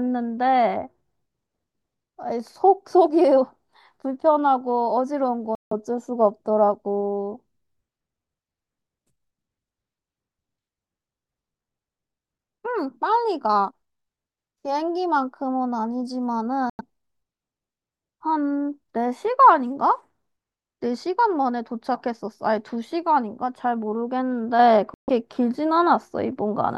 좋았는데, 아이, 속, 속이 불편하고 어지러운 건 어쩔 수가 없더라고. 응, 빨리 가. 비행기만큼은 아니지만은, 한 4시간인가? 4시간 만에 도착했었어. 아니, 2시간인가? 잘 모르겠는데, 그렇게 길진 않았어, 일본